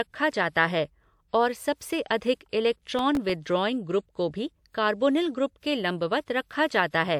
रखा जाता है और सबसे अधिक इलेक्ट्रॉन विथड्रॉईंग ग्रुप को भी कार्बोनिल ग्रुप के लंबवत रखा जाता है।